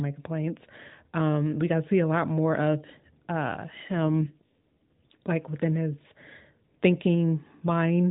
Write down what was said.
my complaints. Um, we got to see a lot more of uh, him, like within his thinking mind